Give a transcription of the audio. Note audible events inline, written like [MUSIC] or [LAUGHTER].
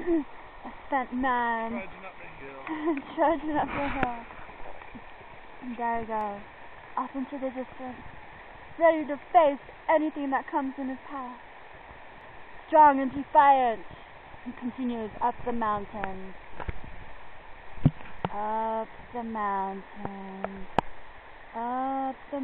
a stunt man. charging up the hill. Charging [LAUGHS] up the hill. And there he goes, off into the distance, ready to face anything that comes in his path. Strong and defiant, he continues up the mountain. Up the mountain. Up the